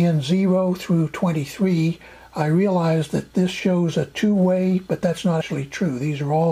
in 0 through 23, I realize that this shows a two-way, but that's not actually true. These are all